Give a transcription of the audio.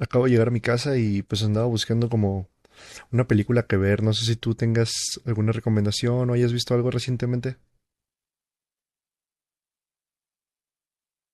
acabo de llegar a mi casa y pues andaba buscando como una película que ver. No sé si tú tengas alguna recomendación o hayas visto algo recientemente.